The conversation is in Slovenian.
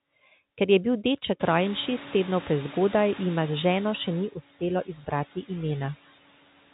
Ker je bil deček rojen šest tednov prezgodaj, jima z ženo še ni uspelo izbrati imena.